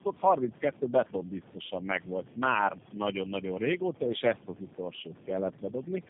autót, 32 beton biztosan megvolt már nagyon-nagyon régóta, és ezt az utolsót kellett bedobni,